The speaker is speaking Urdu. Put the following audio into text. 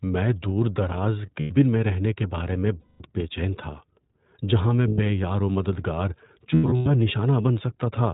میں دور دراز کیبن میں رہنے کے بارے میں بے چین تھا جہاں میں بے یار و مددگار چوروں کا نشانہ بن سکتا تھا۔